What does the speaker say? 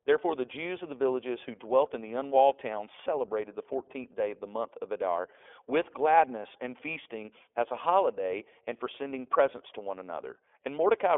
Therefore, the Jews of the villages who dwelt in the unwalled town celebrated the 14th day of the month of Adar with gladness and feasting as a holiday and for sending presents to one another. And Mordecai